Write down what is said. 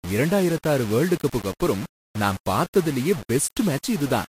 இரண்டாயிரத்து ஆறு வேல்டு கப்புக்கு அப்புறம் நான் பார்த்ததிலேயே பெஸ்ட் மேட்ச் இதுதான்.